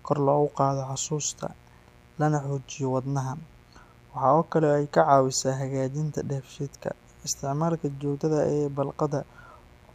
kor loogu qaado xasuusta, lana xoojiyo wadnaha. Waxaa kale oo ay ka caawisaa hagaajinta dheefshiidka. Isticmaalka joogtada ah ee balqadda